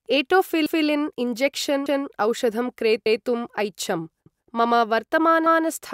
etofylline injection औषधं क्रेतुम् ऐच्छम्, मम वर्तमानस्थानात्